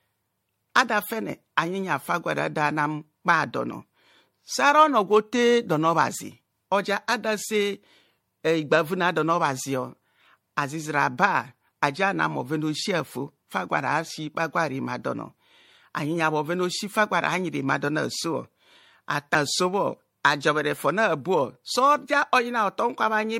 ada fene anyeyia fa gwo ara da na bhadono, sara onor gwo te don obhazi oja ada se higbavunr adon obhazi azizira aba ajia ana bohovera aosi afo far gwo ara si bhagwa remadon ayeyia bhoven aosi fara nyi remadon aso afar aso ajobhere fon abo so ja oyina hotom kwa bhanyi